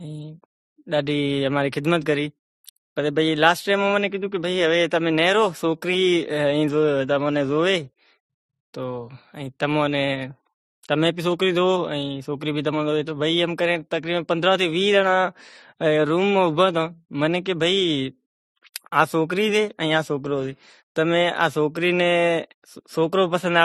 ڈاڈہی اماں ری خدمت کری لاسٹ ٹائیم امیں کیدہو بھائی تمیں نیہرو سوکری تمیں زوئے تمیں سوکری ناں زوئو انیں سوکرو پسند